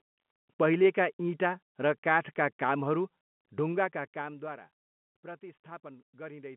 पहिलेका इँटा र काठका कामहरू ढुङ्गाका कामद्वारा प्रतिस्थापन गरिँदै